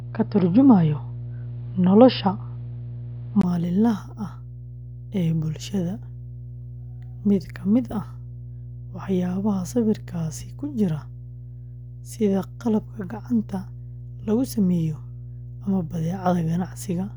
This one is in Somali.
ka turjumaya nolosha maalinlaha ah ee bulshada. Mid ka mid ah waxyaabaha sawirkaasi ku jira, sida qalabka gacanta lagu sameeyo ama badeecada ganacsi,